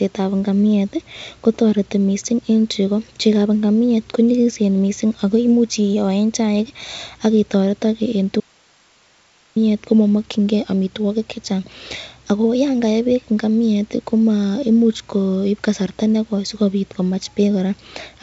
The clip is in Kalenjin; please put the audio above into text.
ngamiet kotoreti mising eng cheko chekab ngamiet ko nyikisen mising ako imuch iyoen chaik akotoretake eng ngamiet komakyinke amitwokik chechang ako yan kae bek ngamiet imuch koib kasarta nekoi sikomach bek koraa